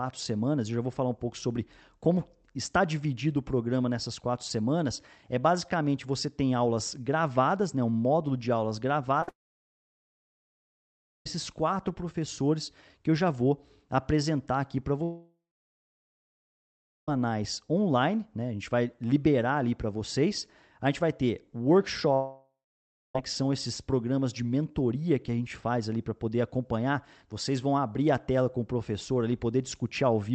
quatro semanas, eu já vou falar um pouco sobre como está dividido o programa nessas quatro semanas é basicamente você tem aulas gravadas, né, um módulo de aulas gravadas esses quatro professores que eu já vou apresentar aqui para semanais online, né, a gente vai liberar ali para vocês a gente vai ter workshops né, que são esses programas de mentoria que a gente faz ali para poder acompanhar. Vocês vão abrir a tela com o professor ali, poder discutir ao vivo